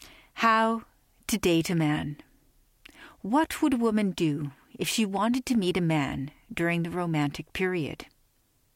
How to date a man. What would a woman do if she wanted to meet a man during the romantic period?